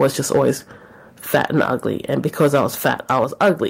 was just always fat and ugly. And because I was fat, I was ugly.